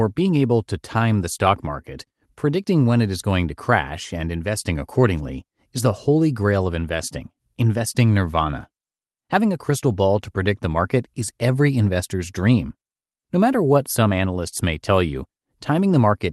being able to time the stock market, predicting when it is going to crash and investing accordingly, is the holy grail of investing investing nirvana. Having a crystal ball to predict the market is every investor's dream. No matter what some analysts may tell you, timing the market